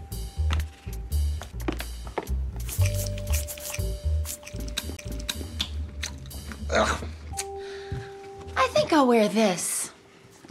Ugh. I think I'll wear this.